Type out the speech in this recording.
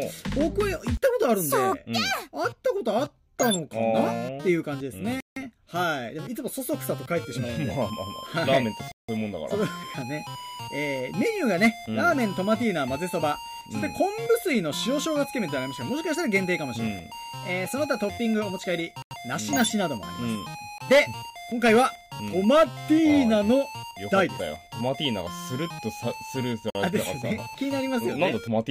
うん、僕行ったことあるんで、あ会ったことあったのかなっていう感じですね、はい。いつもそそくさと帰ってしまうんで。まあまあまあ。ラーメンってそういうもんだから。そうかね。えー、メニューがね、ラーメン、トマティーナ、混ぜそば、そして昆布水の塩生姜つけ麺とありましたが、もしかしたら限定かもしれない。うん、えー、その他トッピング、お持ち帰り、なしなしなどもあります。で、今回は、トマティーナの台です。よトマティーナがスルッとさスルーされてたからさ、ね、気になりますよね。なんだトマテ